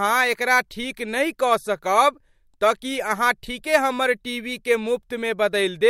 अहाँ एकरा ठीक नहि कऽ सकब तऽ की अहाँ ठीके हमर टीवीकेँ मुफ्तमे बदलि